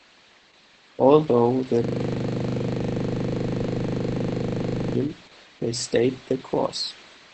Although the opinion, they stayed the course.